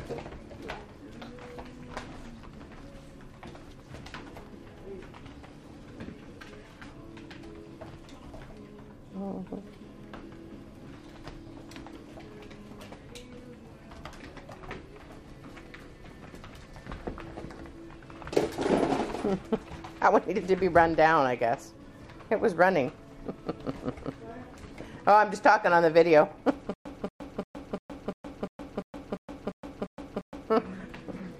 that one needed to be run down, I guess. It was running. oh, I'm just talking on the video.